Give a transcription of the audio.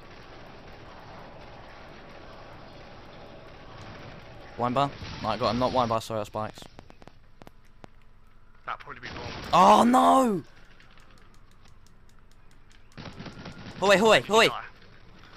Wine bar? No, I got him. Not wine bar, sorry, that's spikes. that probably be bomb. Oh, no! Hoi, hoi, hoi!